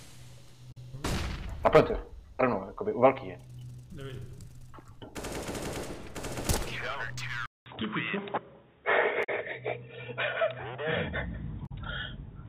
Naplňte. Prvnou, jakoby u velký je. Nevidím. Ty piču.